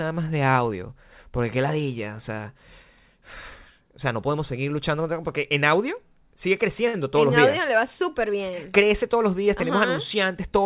nada más de audio, porque qué ladilla, o sea, o sea, no podemos seguir luchando contra, porque en audio sigue creciendo todos en audio le va súper bien. Crece todos los días, tenemos anunciantes todos